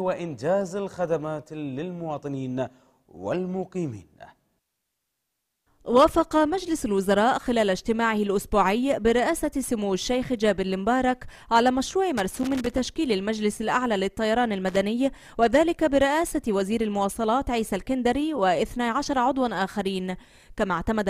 وإنجاز الخدمات للمواطنين والمقيمين وافق مجلس الوزراء خلال اجتماعه الأسبوعي برئاسة سمو الشيخ جابر المبارك على مشروع مرسوم بتشكيل المجلس الأعلى للطيران المدني وذلك برئاسة وزير المواصلات عيسى الكندري واثنى عشر عضوا آخرين كما اعتمد